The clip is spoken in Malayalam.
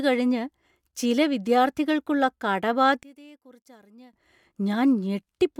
കഴിഞ്ഞ് ചില വിദ്യാർത്ഥികൾക്കുള്ള കടബാധ്യതയെ കുറിച്ചറിഞ്ഞ് ഞാൻ ഞെട്ടിപ്പോയി.